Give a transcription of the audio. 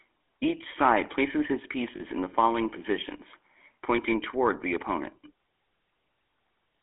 Each side places his pieces in the following positions, pointing toward the opponent.